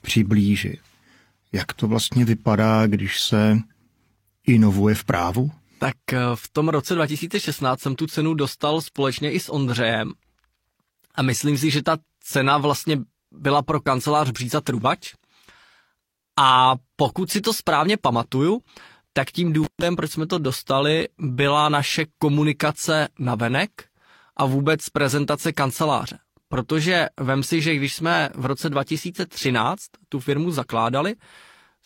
přiblížit, jak to vlastně vypadá, když se inovuje v právu? Tak eh, v tom roce 2016 jsem tu cenu dostal společně i s Ondřejem. A myslím si, že ta cena vlastně byla pro kancelář Bříza Trubač, a pokud si to správně pamatuju, tak tím důvodem, proč jsme to dostali, byla naše komunikace na venek a vůbec prezentace kanceláře. Protože vem si, že když jsme v roce 2013 tu firmu zakládali,